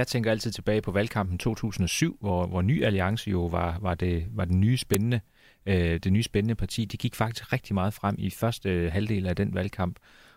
jeg tænker altid tilbage på valgkampen 2007, hvor, hvor Ny Alliance jo var, var, det, var den nye spændende, øh, det nye spændende parti. De gik faktisk rigtig meget frem i første øh, halvdel af den valgkamp